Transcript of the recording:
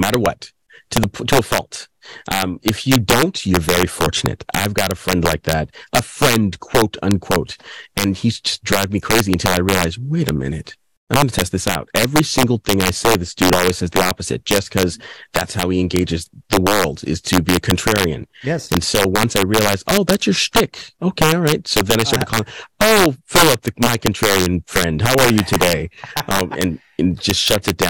matter what, to the to a fault. Um, if you don't, you're very fortunate. I've got a friend like that, a friend, quote unquote, and he just drive me crazy until I realize, wait a minute, I'm going to test this out. Every single thing I say, this dude always says the opposite, just because that's how he engages the world is to be a contrarian. Yes. And so once I realized, oh, that's your shtick. Okay, all right. So then I started uh, calling, oh, Philip, the, my contrarian friend, how are you today? um, and, and just shuts it